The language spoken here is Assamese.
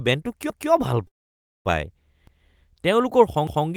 বেণ্ডটো কিয় ভাল পায়। তেওঁলোকৰ সংগীত